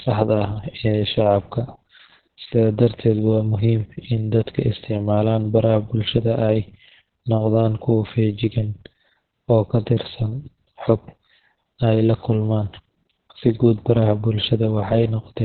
saxda ah ee shacabka. Sidaas darteed, waa muhiim in dadka isticmaala baraha bulshada ay noqdaan kuwo feejigan oo ka fiirsada xogta ay la kulmaan. Si guud, baraha bulshada waxay noqdeen.